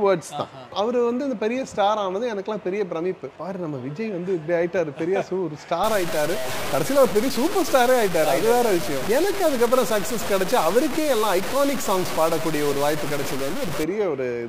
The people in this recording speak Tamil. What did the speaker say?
வேர்ட்ஸ் தான் அவர் வந்து இந்த பெரிய ஸ்டார் ஆனது எனக்குலாம் பெரிய பிரமிப்பு பாரு நம்ம விஜய் வந்து இப்படி ஆயிட்டாரு பெரிய ஒரு ஸ்டார் ஆயிட்டாரு கடைசியில் அவர் பெரிய சூப்பர் ஸ்டாரே ஆயிட்டாரு அது வேற விஷயம் எனக்கு அதுக்கப்புறம் சக்சஸ் கிடைச்சு அவருக்கே எல்லாம் ஐகானிக் சாங்ஸ் பாடக்கூடிய ஒரு வாய்ப்பு கிடைச்சது வந்து ஒரு பெரிய ஒரு